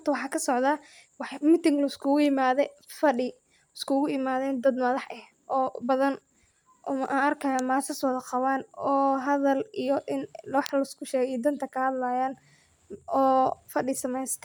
horta waxa kasocdaa meeting liskugu imaade, faadhi iskugu imaadeen dad madax eh oo badan oo an arkayo maasas wada qabaan oo hadal in wax lisku sheego iyo danta kahadlayan oo fadhi sameeysten